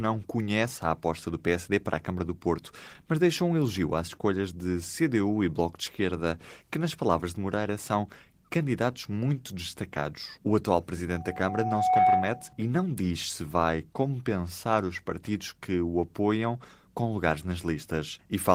não conhece a aposta do PSD para a Câmara do Porto, mas deixou um elogio às escolhas de CDU e Bloco de Esquerda, que, nas palavras de Moreira, são candidatos muito destacados. O atual presidente da Câmara não se compromete e não diz se vai compensar os partidos que o apoiam com lugares nas listas. E fala